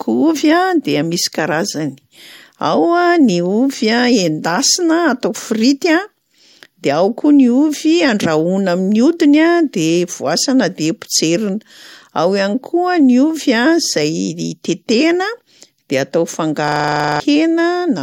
ovy a dia misy karazany: ao a ny ovy a endasina atao frity a, de ao koa ny ovy andrahoina amin'ny hidina de voasana de potserina, ao ihany ny ovy a zay tetehana de atao fangaronà hena na